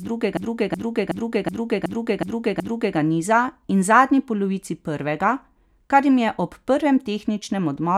drugega niza in zadnji polovici prvega, kar jim je ob prvem tehničnem odmoru